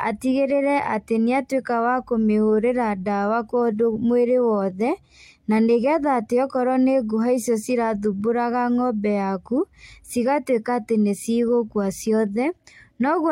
atigĩrĩre atĩ nĩatuĩka akũmĩhũrĩra ndawa mwĩrĩ wothe, na nĩgetha atĩ okorwo nĩ ngũha icio cirathumburaga ng'ombe yaku cigatuĩka atĩ nĩcigũkũa ciothe, noguo